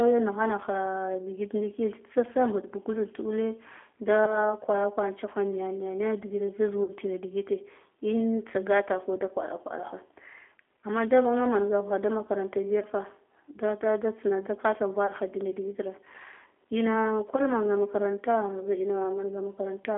nagha nagha ndi git ndikina tsitse synbot bugudo in tubule da khware khwarah cewa niya niya nya ndigit da zu itu ndigiti in tsa gata ko da ghwaraha ghwara amma da mankha da makaranta biyafa nde nde tsina gata varaha ndigite ina kwalmanga makaranta za ina manga makaranta